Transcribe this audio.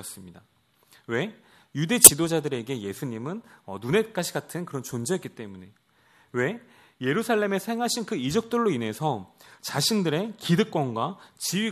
것이었습니다. 왜? 유대 지도자들에게 예수님은 어, 눈엣가시 같은 그런 존재였기 때문에. 왜? 예루살렘에 행하신 그 이적들로 인해서 자신들의 기득권과 지위가